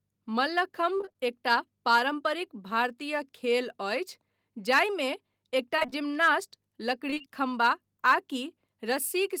मल्लखम्भ एकटा पारम्परिक भारतीय खेल अछि जाहिमे एकटा जिमनास्ट लकड़ीक खम्भा आकि रस्सीक